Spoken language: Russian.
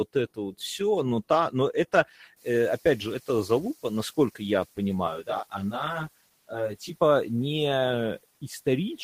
вот это вот все, но, та, но это, э, опять же, эта залупа, насколько я понимаю, да, она э, типа не исторически